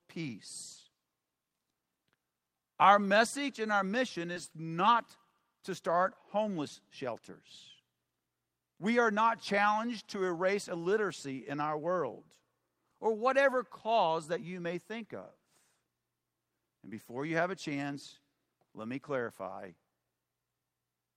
peace. Our message and our mission is not to start homeless shelters. We are not challenged to erase illiteracy in our world or whatever cause that you may think of. And before you have a chance, let me clarify.